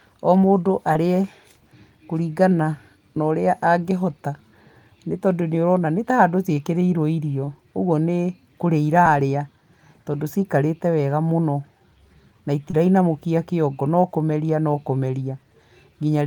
o mũndũ arĩe kũringana na ũrĩa angĩhota, nĩ tondũ nĩ ũrona nĩ ta handũ ciekĩrorwo irio ũguo, nĩ kũrĩa irarĩa tondũ cikarĩte wega mũno na itira inamũkia kĩongo nokũmeria nokũmeria nginya